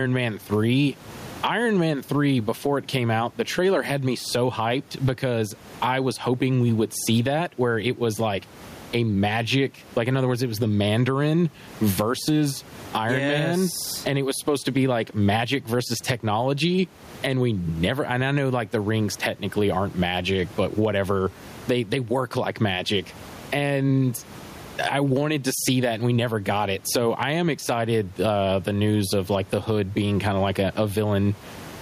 Man 3, Iron Man 3, before it came out, the trailer had me so hyped because I was hoping we would see that where it was like a magic, like in other words, it was the Mandarin versus Iron yes. Man. And it was supposed to be like magic versus technology. And we never, and I know like the rings technically aren't magic, but whatever. They, they work like magic. And I wanted to see that and we never got it. So I am excited uh the news of like the hood being kind of like a, a, villain